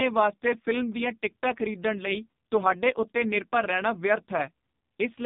ਵਾਸਤੇ ਫ਼ਿਲਮ ਦੀਆਂ ਟਿਕਟਾਂ ਖ਼ਰੀਦਣ ਲਈ ਤੁਹਾਡੇ ਉੱਤੇ ਨਿਰਭਰ ਰਹਿਣਾ ਵਿਅਰਥ ਹੈ, ਇਸ